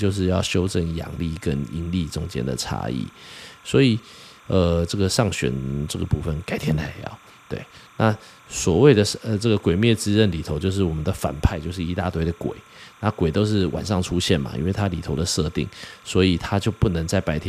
就是要修正阳历跟阴历中间的差异，所以呃，这个上旋这个部分改天再聊。对，那所谓的呃，这个《鬼灭之刃》里头，就是我们的反派就是一大堆的鬼，那鬼都是晚上出现嘛，因为它里头的设定，所以它就不能在白